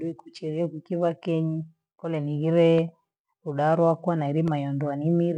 ladukuchele kukibhakeni, kule niile, udarwako nailima yendoa nibhebhe,